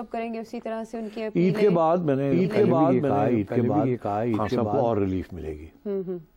करेंगे उसी तरह से उनकी ईद के बाद मैंने पहले भी ये कहा ईद के बाद खान साहब को और रिलीफ मिलेगी हम्म,